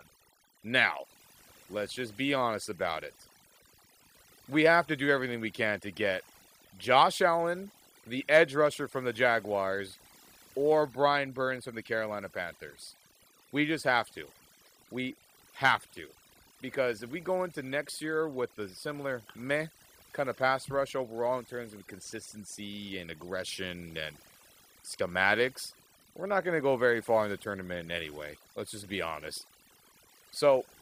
Now, Let's just be honest about it. We have to do everything we can to get Josh Allen, the edge rusher from the Jaguars, or Brian Burns from the Carolina Panthers. We just have to. We have to. Because if we go into next year with a similar meh kind of pass rush overall in terms of consistency and aggression and schematics, we're not going to go very far in the tournament anyway. Let's just be honest. So